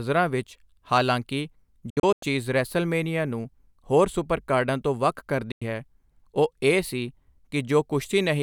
ਨਜ਼ਰਾਂ ਵਿੱਚ, ਹਾਲਾਂਕਿ, ਜੋ ਚੀਜ਼ ਰੈਸਲਮੇਨੀਆ ਨੂੰ ਹੋਰ ਸੁਪਰਕਾਰਡਾਂ ਤੋਂ ਵੱਖ ਕਰਦੀ ਹੈ, ਉਹ ਇਹ ਸੀ ਕਿ ਜੋ ਕੁਸ਼ਤੀ ਨਹੀਂ